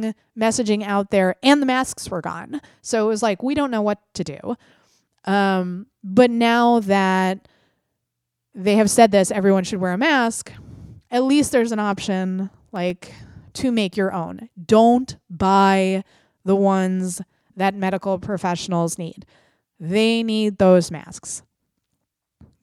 messaging out there, and the masks were gone. So it was like, we don't know what to do. Um, but now that they have said this, everyone should wear a mask, at least there's an option like to make your own. Don't buy the ones that medical professionals need. They need those masks.